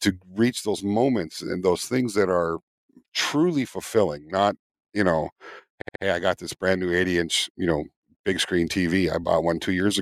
to reach those moments and those things that are truly fulfilling not you know hey i got this brand new 80 inch you know big screen tv i bought one two years